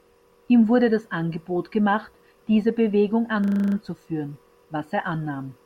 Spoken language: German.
Ihm wurde das Angebot gemacht, diese Bewegung anzuführen, was er annahm.